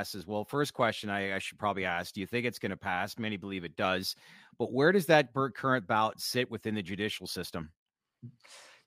well, first question I, I should probably ask do you think it's going to pass? Many believe it does. But where does that current ballot sit within the judicial system?